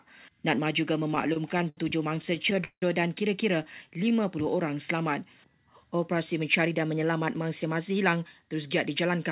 Natma juga memaklumkan tujuh mangsa cedera dan kira-kira 50 orang selamat. Operasi mencari dan menyelamat mangsa masih hilang terus giat dijalankan